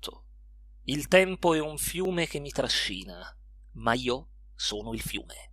Il tempo è un fiume che mi trascina, ma io sono il fiume.